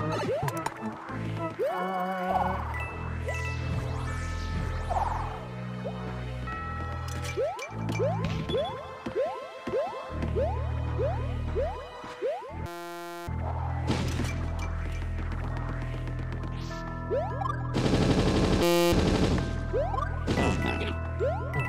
Oh!